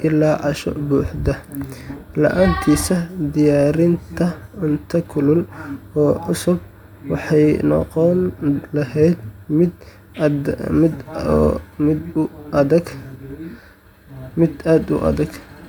ilaa casho buuxda. La’aantiis, diyaarinta cunto kulul oo cusub waxay noqon lahayd mid aad u adag.